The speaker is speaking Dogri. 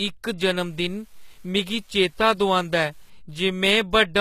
इक जनमदिन मिगी चेता दुआंदा ऐ जे में बड्डा